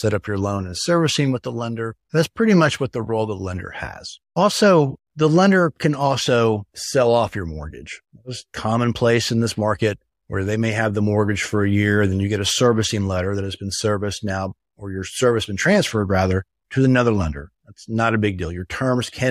set up your loan and servicing with the lender. That's pretty much what the role the lender has. Also, the lender can also sell off your mortgage. It's commonplace in this market where they may have the mortgage for a year, then you get a servicing letter that has been serviced now, or your service been transferred rather to another lender. That's not a big deal. Your terms cannot